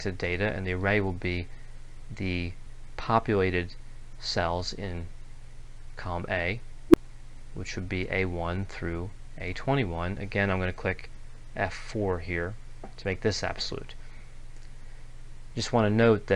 to data and the array will be the populated cells in column A which would be A1 through a 21. Again, I'm going to click F4 here to make this absolute. Just want to note